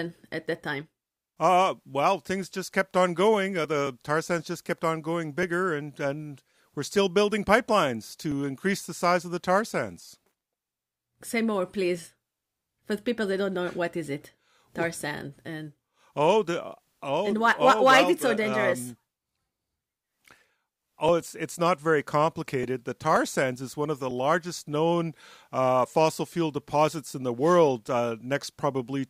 then at that time? Uh, well, things just kept on going. Uh, the tar sands just kept on going bigger, and, and we're still building pipelines to increase the size of the tar sands. Say more, please. For people that don't know, what is it? Tar sand and... Oh, the... Oh, and why, why, oh, why well, is it so dangerous? Um, Oh, it's it's not very complicated. The tar sands is one of the largest known uh, fossil fuel deposits in the world, uh, next probably